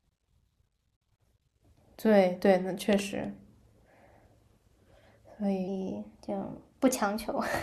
对对，那确实，所以就不强求。